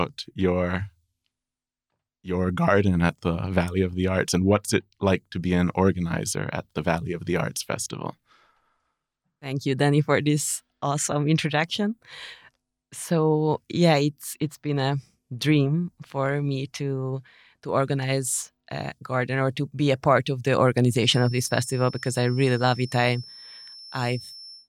about your your garden at the Valley of the Arts and what's it like to be an organizer at the Valley of the Arts Festival? Thank you, Danny, for this awesome introduction. So yeah, it's it's been a dream for me to to organize uh, garden or to be a part of the organization of this festival because I really love it. I, I've